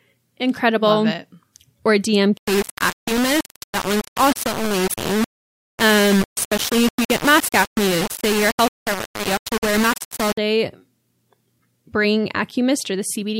incredible. Love it. Or DMK's Acumist. That one's also amazing. Um, especially if you get mask acne. Say you're a healthcare worker, you have to wear masks all day. Bring Acumist or the CBD